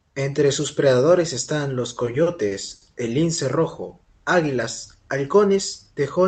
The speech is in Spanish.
Entre sus predadores están los coyotes, el lince rojo, águilas, halcones,